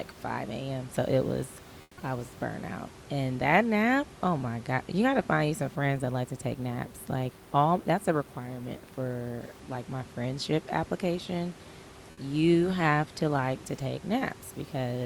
like 5 a.m. So it was I was burnout. And that nap, oh my God, you got to find you some friends that like to take naps. Like, all that's a requirement for like my friendship application. You have to like to take naps because